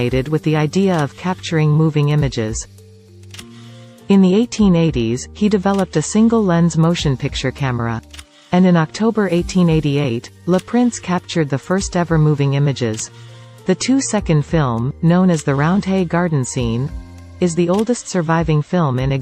with the idea of capturing moving images. In the 1880s, he developed a single-lens motion picture camera. And in October 1888, Le Prince captured the first-ever moving images. The two-second film, known as the Roundhay Garden Scene, is the oldest surviving film in